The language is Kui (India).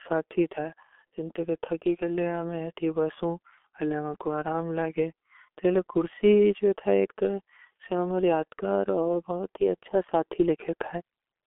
ସାଥୀ ଥା, ଜିନତେ କେ ଠକୀ କେ ଲିଏ ଅମେଂ ଅଥୀ ବାସୂଁ, ଅଲେ ହମେଂ କୋ ଆରାମ ଲାଗେ, ତେଲା କୁର୍ଶୀ ଜୋ ଥା ଏକ ତରହ ସେ ଅମର ଯାଦକାର ଔର ବହୁତ ଯୀ ଅଚ୍ଛା ସାଥୀ ଲଖେ ଥା।